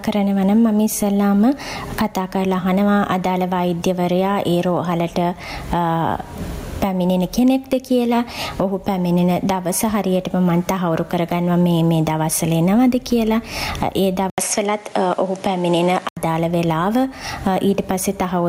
කරනව නම් මම ඉස්සෙල්ලාම කතා කරලා අහනවා අදාළ වෛද්‍යවරයා ඒ රෝහලට පැමිණෙන කෙනෙක්ද කියලා. ඔහු පැමිණෙන දවස හරියටම මම තහවුරු කර ගන්නවා මේ මේ දවස් වල එනවද කියලා. ඒ දවස් වලත් ඔහු පැමිණෙන අදාළ වෙලාව ඊට පස්සේ තහවුරු